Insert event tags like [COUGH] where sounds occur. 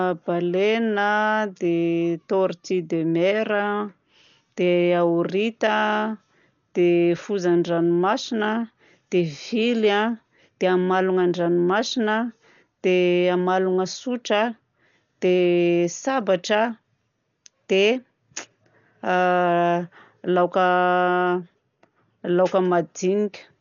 baleine a, dia tortue de mer a, de ahorita, dia fozan-dranomasigna, dia vily a, dia amalogna an-dranomasigna, dia amalogna tsotra, dia sabatra, dia a [HESITATION] laoka, a [HESITATION] laoka majinika.